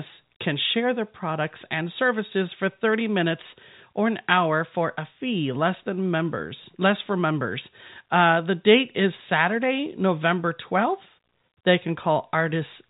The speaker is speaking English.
can share their products and services for 30 minutes or an hour for a fee less than members less for members uh, the date is saturday november 12th they can call artist